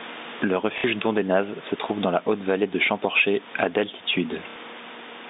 Le refuge Dondénaz se trouve dans la haute vallée de Champorcher, à d'altitude.